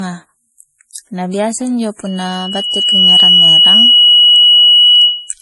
a na biasa injo punna battuki ngerang-ngerang